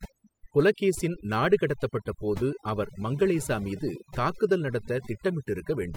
புலகேசின் நாடு கடத்தப்பட்டபோது அவர் மங்களேசா மீது தாக்குதல் நடத்த திட்டமிட்டிருக்க வேண்டும்.